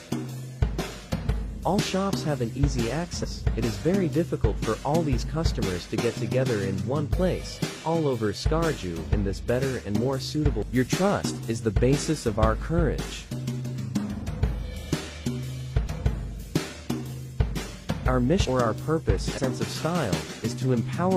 All shops have an easy access, it is very difficult for all these customers to get together in one place, all over Skardu in this better and more suitable Your trust is the basis of our courage. Our mission or our purpose Sense of Style is to empower